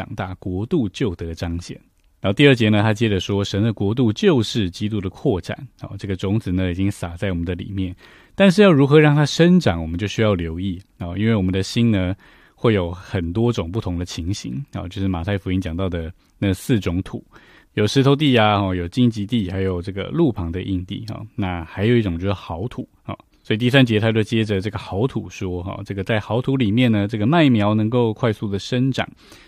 大，国度就得彰显。然后第二节呢，他接着说，神的国度就是基督的扩展。好，这个种子呢已经撒在我们的里面，但是要如何让它生长，我们就需要留意啊，因为我们的心呢。会有很多种不同的情形啊，就是马太福音讲到的那四种土，有石头地啊，有荆棘地，还有这个路旁的硬地，哈，那还有一种就是好土，哈，所以第三节他就接着这个好土说，哈，这个在好土里面呢，这个麦苗能够快速的生长，